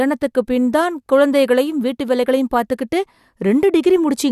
கல்யாணத்துக்குப் பின்தான் குழந்தைகளையும், வீட்டுவேலைகளையும் பார்த்துகிட்டு, ரெண்டு டிகிரி முடிச்சீங்களா...